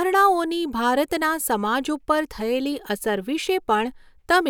સુધારણાઓની ભારતના સમાજ ઉપર થયેલી અસર વિશે પણ તમે